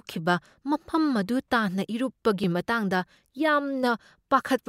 ꯂꯨꯞꯈꯤꯕ ꯃꯐꯝ ꯑꯗꯨ ꯇꯥꯟꯅ ꯏꯔꯨꯞꯄꯒꯤ ꯃꯇꯥꯡꯗ ꯌꯥꯝꯅ ꯄꯥꯈꯠꯄ